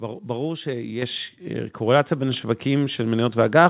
ברור שיש קורלציה בין השווקים של מניות ואג"ח,